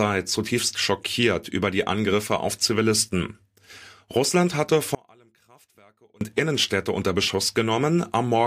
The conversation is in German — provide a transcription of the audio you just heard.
sei zutiefst schockiert über die Angriffe auf Zivilisten. Russland hatte vor allem Kraftwerke und Innenstädte unter Beschuss genommen, am